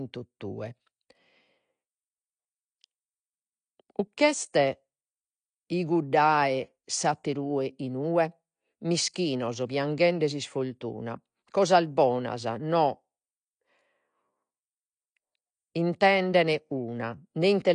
in tottue che est iguddae su atterue inue. Mischinos pianghende s'isfortuna. Cosas bonas intenden una, nè in